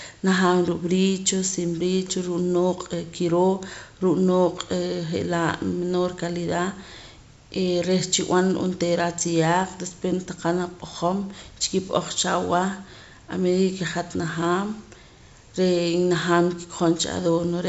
Najaam ruu' bricho sin bricho ruu' nooq' kiroo ruu' nooq' je'laa noor calidad y reh chib'an onteera atziyaaq después nataqam la nap'ojom chi kip'oj cha awah amedida ke hat najaam re' najaam kikojom cha adorno